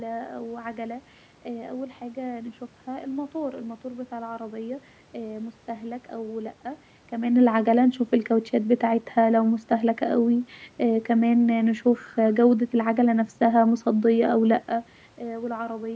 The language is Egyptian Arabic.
اول حاجه نشوفها الماتور الماتور بتاع العربيه ااا مستهلك أو لا كمان العجله نشوف الكوتشات بتاعتها لو مستهلكه اوي كمان نشوف جوده العجله نفسها مصديه أو لا والعربيه